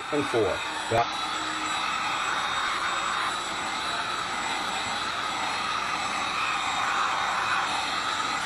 and forth,